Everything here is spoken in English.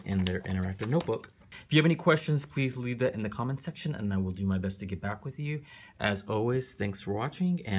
in their interactive notebook. If you have any questions, please leave that in the comment section and I will do my best to get back with you. As always, thanks for watching.